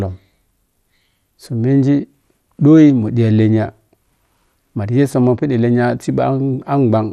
su mengi ɗoi mu diya lenya ma ti ye summoh phiɗi lenya siiɓa an anbhang